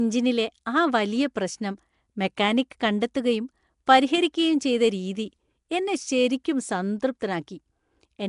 എഞ്ചിനിലെ ആ വലിയ പ്രശ്നം മെക്കാനിക് കണ്ടെത്തുകയും പരിഹരിക്കുകയും ചെയ്ത രീതി എന്നെ ശരിക്കും സംതൃപ്തനാക്കി;